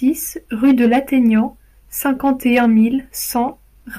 rue de l'Atteignant, cinquante et un mille cent